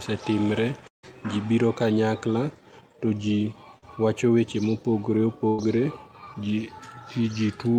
osetimre ji biro kanyakla to ji wacho weche mopogore opogore jii